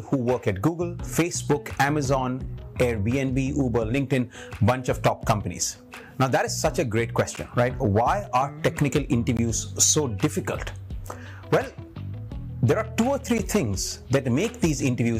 who work at Google, Facebook, Amazon, Airbnb, Uber, LinkedIn, bunch of top companies. Now that is such a great question, right? Why are technical interviews so difficult? Well, there are two or three things that make these interviews